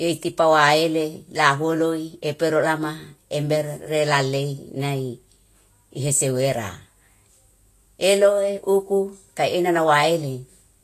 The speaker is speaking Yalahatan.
ei tipa waele laho loi epero lama ember rera lei nai ihe se wera eloe upu ka ena na waele,